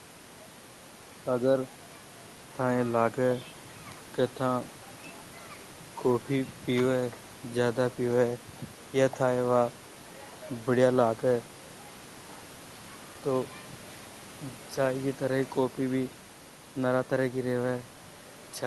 अगर थाई लगे के था कॉफी पीवे ज्यादा पीवे या थाए बा बढ़िया लगे। तो चाय की तरह कॉफी भी नरा तरह की रेवे